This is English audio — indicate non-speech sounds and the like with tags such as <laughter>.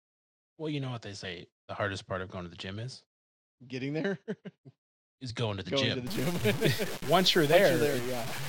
Well, you know what they say: the hardest part of going to the gym is getting there. <laughs> is going to the going gym. To the gym. <laughs> <laughs> Once you're there, Once you're there, yeah,